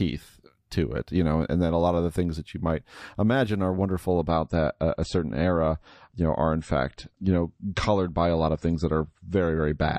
teeth to it, you know, and then a lot of the things that you might imagine are wonderful about that uh, a certain era, you know, are in fact, you know, colored by a lot of things that are very, very bad